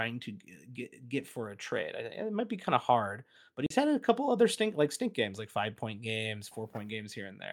trying to get get for a trade. I, it might be kind of hard, but he's had a couple other stink like stink games, like five point games, four point games here and there.